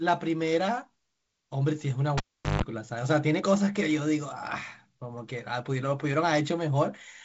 la primera... Hombre, sí es una película, ¿sabes? O sea, tiene cosas que yo digo, ah, como que ah, pudieron, lo pudieron haber hecho mejor,